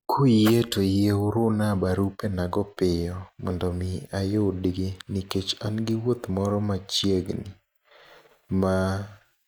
Kuyie to yie uruna barupe na go piyo mondo mi ayudgi, nikech an gi wuoth moro machiegni. Ma